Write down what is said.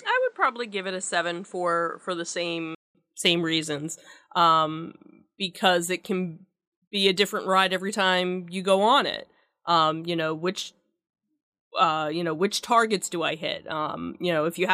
I would probably give it a seven for for the same same reasons, um, because it can be a different ride every time you go on it. Um, you know which, uh, you know which targets do I hit? Um, you know if you